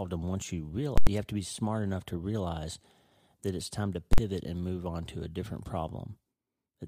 And once you realize, you have to be smart enough to realize that it's time to pivot and move on to a different problem.